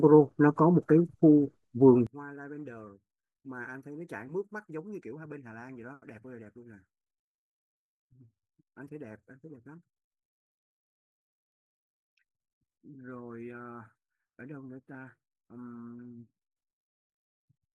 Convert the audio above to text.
nó có một cái khu vườn hoa lavender mà anh thấy nó chảy mướt mắt giống như kiểu hai bên Hà Lan vậy đó đẹp ơi là đẹp luôn nè anh thấy đẹp anh thấy đẹp lắm rồi ờ, ở đâu nữa ta Ừm,